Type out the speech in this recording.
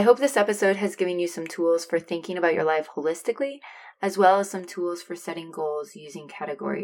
hope this episode has given you some tools for thinking about your life holistically, as well as some tools for setting goals using categories.